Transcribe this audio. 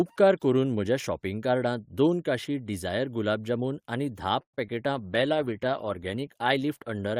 उपकार करून म्हज्या शॉपिंग कार्डांत दोन काशी डिझायर गुलाब जामुन आनी धा पॅकेटां Bella Vita organic eyelift under